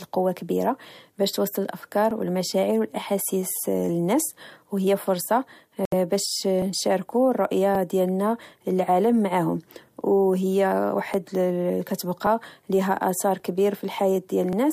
القوة الكبيرة باش توصل الأفكار والمشاعر و الأحاسيس للناس، وهي فرصة باش نشاركو الرؤيا ديالنا للعالم معاهم، وهي كتبقى لها أتر كبير في الحياة ديال الناس